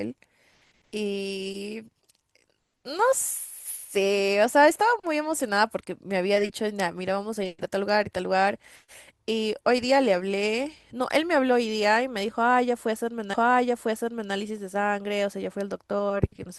él. Y no sé, o sea, estaba muy emocionada porque me había dicho, "Nah, mira, vamos a ir a tal lugar y tal lugar. Y hoy día le hablé, no, él me habló hoy día y me dijo, ah, ya fue a hacerme análisis de sangre, o sea, ya fue al doctor, y que no sé